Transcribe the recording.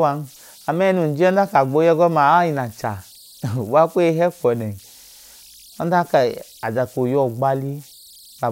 bọọan ama enum je a odan ka gboo y’ẹgọma ainancha uwa kwei hẹ kuwọ nẹn. Odan ka i aadako yọọ gbalii gbabọ